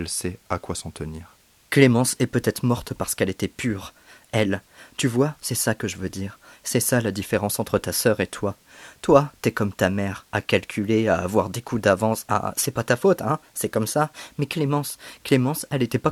sait à quoi s'en tenir. Clémence est peut-être morte parce qu'elle était pure. Elle. Tu vois, c'est ça que je veux dire. C'est ça la différence entre ta sœur et toi. Toi, t'es comme ta mère, à calculer, à avoir des coups d'avance, à. C'est pas ta faute, hein, c'est comme ça. Mais Clémence, Clémence, elle était pas